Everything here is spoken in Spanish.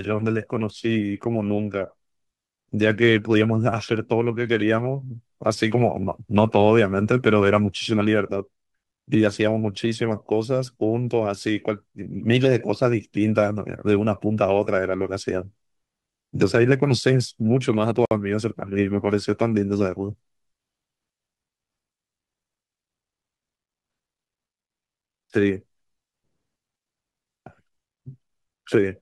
ellos, donde les conocí como nunca, ya que podíamos hacer todo lo que queríamos, así como, no, no todo obviamente, pero era muchísima libertad. Y hacíamos muchísimas cosas juntos, así, cual- miles de cosas distintas, ¿no? de una punta a otra era lo que hacían. Entonces ahí le conoces mucho más a tus amigos cercanos y me pareció tan lindo esa época. Sí. Sí,